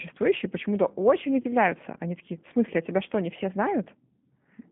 существующие, почему-то очень удивляются. Они такие, в смысле, а тебя что, не все знают?